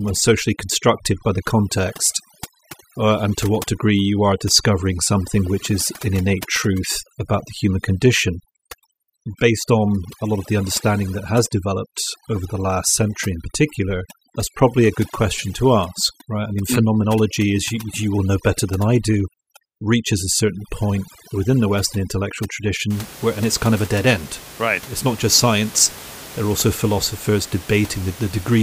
almost socially constructed by the context uh, and to what degree you are discovering something which is an innate truth about the human condition based on a lot of the understanding that has developed over the last century in particular that's probably a good question to ask right i mean mm. phenomenology as you, you will know better than i do reaches a certain point within the Western intellectual tradition, where, and it's kind of a dead end. Right. It's not just science. There are also philosophers debating the, the degree